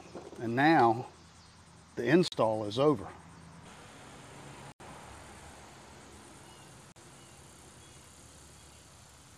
and now the install is over.